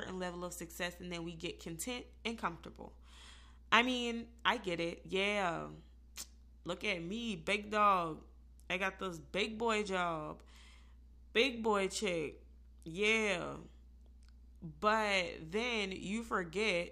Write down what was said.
certain level of success and then we get content and comfortable. I mean, I get it. Yeah Look at me, big dog. I got this big boy job, big boy chick. Yeah. But then you forget